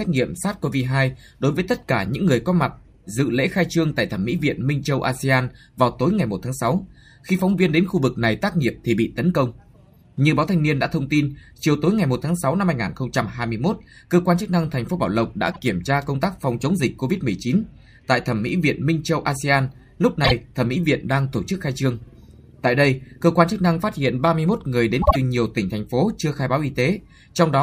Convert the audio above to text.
xét nghiệm SARS-CoV-2 đối với tất cả những người có mặt dự lễ khai trương tại Thẩm mỹ viện Minh Châu ASEAN vào tối ngày 1 tháng 6. Khi phóng viên đến khu vực này tác nghiệp thì bị tấn công. Như báo Thanh niên đã thông tin, chiều tối ngày 1 tháng 6 năm 2021, cơ quan chức năng thành phố Bảo Lộc đã kiểm tra công tác phòng chống dịch COVID-19 tại Thẩm mỹ viện Minh Châu ASEAN. Lúc này, Thẩm mỹ viện đang tổ chức khai trương. Tại đây, cơ quan chức năng phát hiện 31 người đến từ nhiều tỉnh thành phố chưa khai báo y tế, trong đó